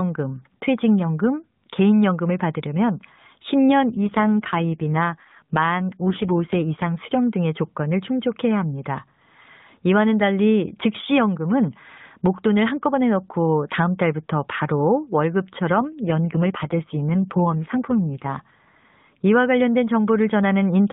퇴직연금, 개인연금을 받으려면 10년 이상 가입이나 만 55세 이상 수령 등의 조건을 충족해야 합니다. 이와는 달리 즉시연금은 목돈을 한꺼번에 넣고 다음 달부터 바로 월급처럼 연금을 받을 수 있는 보험 상품입니다. 이와 관련된 정보를 전하는 인터넷